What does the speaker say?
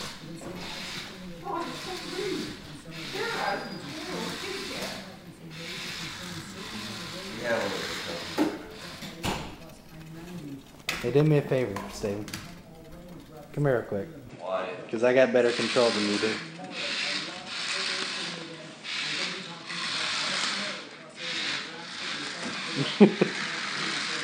They did me a favor, Steven. Come here quick. Because I got better control than you do. She's